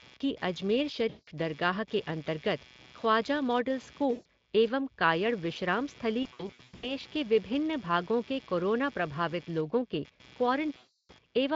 कि अजमेर शरीफ दरगाह के अंतरगर्त ख्वाजा मॉडल स्कूल एवं कायड़ विश्राम स्थली को देश के विभिन्न भागों के कोरोना प्रभावित लोगों के क्वारंटाइन एवं